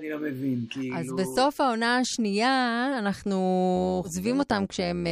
אני לא מבין, כאילו... אז בסוף העונה השנייה, אנחנו עוזבים אותם כשהם